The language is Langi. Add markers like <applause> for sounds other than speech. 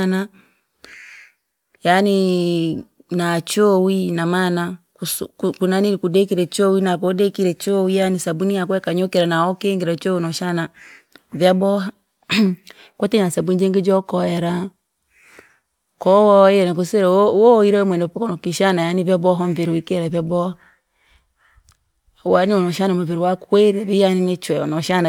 sana. Yaan! Na chowi inamana, kusi kunanilia kudekerya chowi na kudekirye chowi yaani sabuni yaku yakunyukia na wakingira chowi wonoshana vyaboha, <noise> kwatite nasubuni jingi jokowera, kowoyire nakusire wo- woyire wemwenevo kuno wokishana yaani vyaboha umviri wikire vyaboha, wanyo noshana muviri wako werire yaan nichwee wanoshana